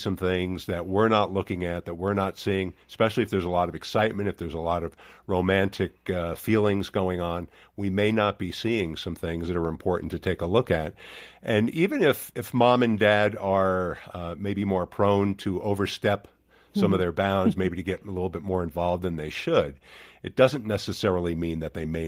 some things that we're not looking at, that we're not seeing, especially if there's a lot of excitement, if there's a lot of romantic uh, feelings going on, we may not be seeing some things that are important to take a look at. And even if, if mom and dad are uh, maybe more prone to overstep some of mm-hmm. their bounds, maybe to get a little bit more involved than they should. It doesn't necessarily mean that they may